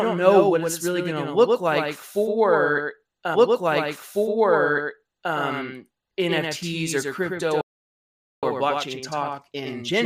don't know what it's really going to look like for um, NFTs or crypto or blockchain talk in